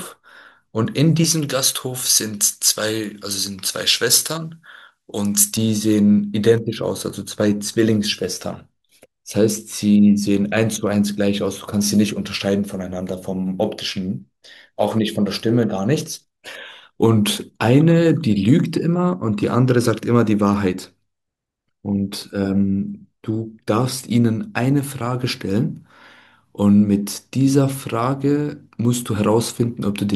und in diesem Gasthof sind zwei, also sind zwei Schwestern und die sehen identisch aus, also zwei Zwillingsschwestern. Das heißt, sie sehen eins zu eins gleich aus. Du kannst sie nicht unterscheiden voneinander vom optischen, auch nicht von der Stimme, gar nichts. Und eine, die lügt immer und die andere sagt immer die Wahrheit. Und ähm, du darfst ihnen eine Frage stellen. Und mit dieser Frage musst du herausfinden, ob du den